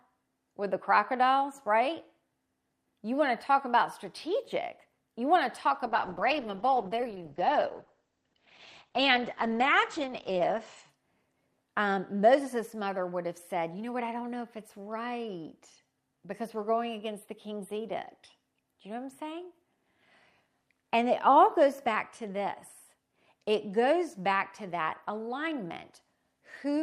with the crocodiles, right? You want to talk about strategic. You want to talk about brave and bold. There you go. And imagine if um, Moses' mother would have said, You know what? I don't know if it's right because we're going against the king's edict. Do you know what I'm saying? And it all goes back to this it goes back to that alignment. Who